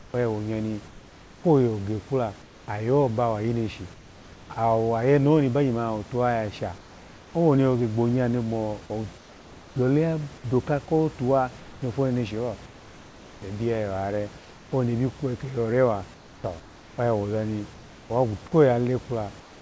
oya wonya ni kwo ogekwu la ayiwo ba wayi neshi, ayene wo ni bagye ma out wa ya sha. Owoni oya yimu ko gbol onya odoka kotu wa sho pwo neneshi lo ebi yayo ya re. To oya woza ni kwo ya alekwu